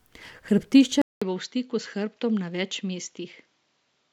Hrbtišče naj bo v stiku s hrbtom na več mestih.